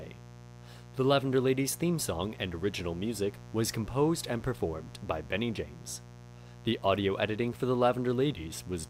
Ray. The Lavender Ladies theme song and original music was composed and performed by Benny James. The audio editing for The Lavender Ladies was